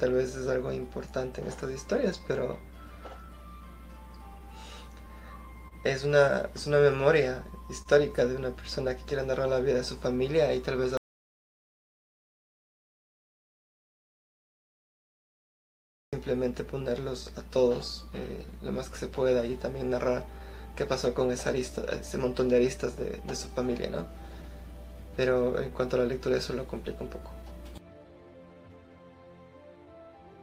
tal vez es algo importante en estas historias, pero es una, memoria histórica de una persona que quiere narrar la vida de su familia y tal vez a simplemente ponerlos a todos eh, lo más que se pueda y también narrar qué pasó con esa arista, ese montón de aristas de, de su familia, ¿no? Pero en cuanto a la lectura eso lo complica un poco.